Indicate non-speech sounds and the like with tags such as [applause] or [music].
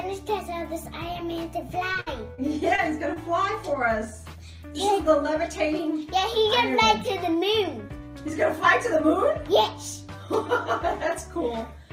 gonna test out this Iron Man to fly. Yeah, he's gonna fly for us. This yeah. is the levitating. Yeah, he's gonna fly to the moon. He's gonna fly to the moon? Yes. [laughs] That's cool.